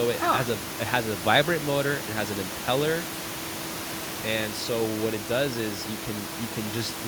it huh. has a it has a vibrate motor. It has an impeller and so what it does is you can you can just